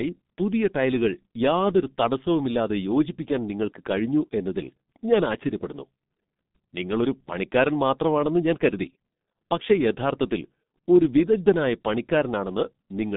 പുതിയ ടൈലുകൾ യാതൊരു തടസ്സവുമില്ലാതെ യോജിപ്പിക്കാൻ നിങ്ങൾക്ക് കഴിഞ്ഞു എന്നതിൽ ഞാൻ ആശ്ചര്യപ്പെടുന്നു. നിങ്ങൾ ഒരു പണിക്കാരൻ മാത്രമാണെന്ന് ഞാൻ കരുതി, പക്ഷേ യഥാർത്ഥത്തിൽ ഒരു വിദഗ്ധനായ പണിക്കാരനാണെന്ന് നിങ്ങൾ